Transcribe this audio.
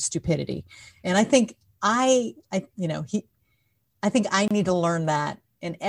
stupidity, and I think I I you know he I think I need to learn that in